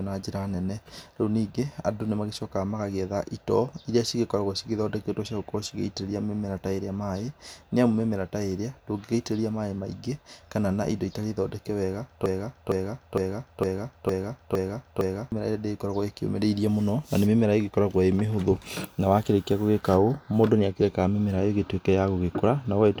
na njĩra nene, rĩũ ningĩ andũ nĩmagĩcokaga magakĩetha itoo, iria cigĩkoragwo cithondeketwe cigĩitĩrĩria mĩmera ta ĩrĩa maĩ, nĩamu mĩmera ta ĩrĩa ndũgĩgĩitĩrĩria maĩ maingĩ kana indo itarĩ thondeke wega tondo mĩmera ĩrĩa ndĩkoragwa yũmĩrĩire mũno na nĩmĩmera ĩgĩkoragwo ĩrĩmĩhũthũ, wakĩrĩkia gwĩka ũũ, mũndũ nĩarekaga mĩmera ĩtuĩke ya gũkũra na gũtũĩka